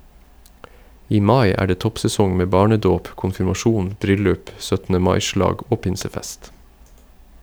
I mai er det toppsesong med barnedåp, konfirmasjon, bryllup , 17. mai-slag og pinsefest.